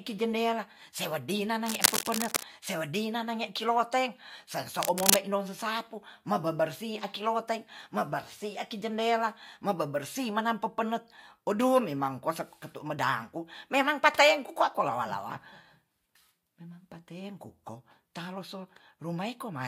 ki jendela sewedi na nange pepenek, sewedi nanange kiloak te sasan omome no sesapu mebe bersih akiloteng mabersih mabersih aki jendelah mabebersih manampepenet oduh memang kose katu meda ku memang tatengku kolawa-lawa memang patem kuko taroso rumaiko